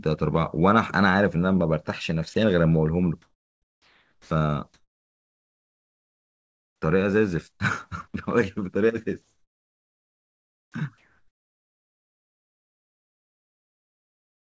تلاتة أربعة وأنا أنا عارف إن أنا ما برتاحش نفسيا غير لما أقولهم له بطريقه زي الزفت بواجه بطريقه زي الزفت